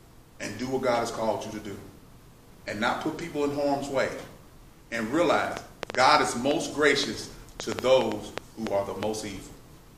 and do what God has called you to do and not put people in harm's way and realize God is most gracious to those who are the most evil.